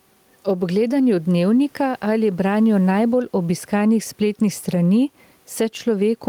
Ob gledanju dnevnika ali branju najbolj obiskanih spletnih strani se človeku